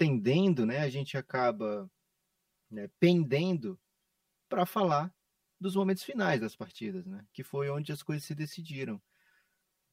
tendendo, né? A gente acaba né, pendendo para falar dos momentos finais das partidas, né? Que foi onde as coisas se decidiram.